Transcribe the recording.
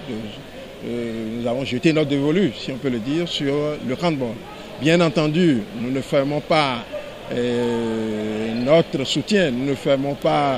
euh, nous avons jeté notre dévolu, si on peut le dire, sur le handball. Bien entendu, nous ne fermons pas notre soutien, nous ne fermons pas